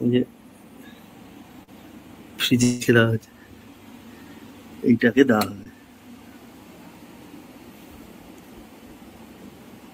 যে ফ্রিজে রেখে দেওয়া হয়েছে এইটাকে দেওয়া হবে